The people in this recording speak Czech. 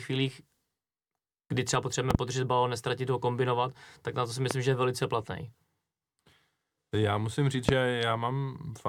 chvílích kdy třeba potřebujeme podržet balon, nestratit ho, kombinovat, tak na to si myslím, že je velice platný. Já musím říct, že já mám